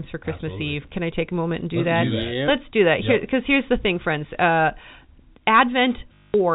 for Christmas Absolutely. Eve. Can I take a moment and do Let's that? Do that. Yep. Let's do that. Because yep. Here, here's the thing, friends uh, Advent 4